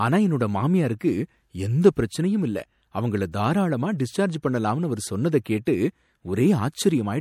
ஆனா என்னோட மாமியாருக்கு எந்த பிரச்சனையும் இல்ல, அவங்கள தாராளமா டிஸ்சார்ஜ் பண்ணலாம்னு அவரு சொன்னத கேட்டு ஒரே ஆச்சரியமாயிடுச்சு.